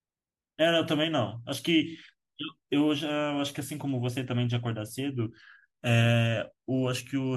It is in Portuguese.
É, eu também não. Acho que eu eu já, acho que assim como você também de acordar cedo, é, o, acho que o